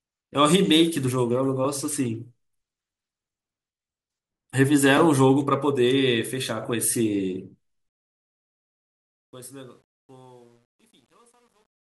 É um remake do jogo, é um negócio assim. Refizeram o jogo pra poder fechar com esse. Com esse negócio. Com... Enfim, relançaram o jogo pra fazer